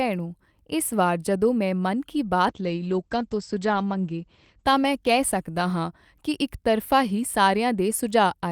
ਭੈਣੋਂ, ਇਸ ਵਾਰ ਜਦੋਂ ਮੈਂ ਮਨ ਕੀ ਬਾਤ ਲਈ ਲੋਕਾਂ ਤੋਂ ਸੁਝਾਅ ਮੰਗੇ ਤਾਂ ਮੈਂ ਕਹਿ ਸਕਦਾ ਹਾਂ ਕੀ ਇੱਕਤਰਫ਼ਾ ਹੀ ਸਾਰਿਆਂ ਦੇ ਸੁਝਾਅ